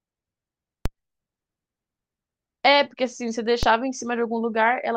é, porque assim, você deixava em cima de algum lugar, ela